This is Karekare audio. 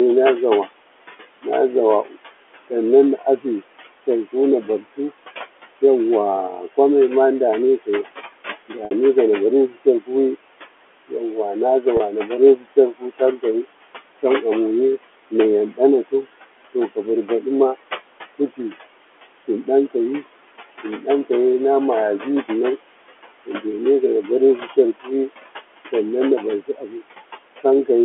nazawa nazawa sanan aseto charku nabarasu yawa kwammai danakaye dane nabarasu carakuye yawa nazawa nabarasu charku tekaye sa'amuye naya ɗisu to kadibaɗima kuti hinɗakaye hinɗakye namayajino nadeko nabarasu carkuye sanan nabarsu amu samkaye